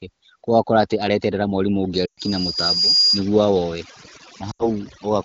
Kũguo ũgakora atĩ areterera mwarimũ ũngĩ arĩkie na mũtambo nĩguo awoye. Na hau ũgakora